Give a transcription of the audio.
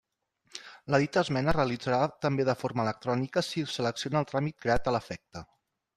La dita esmena es realitzarà també de forma electrònica si selecciona el tràmit creat a l'efecte.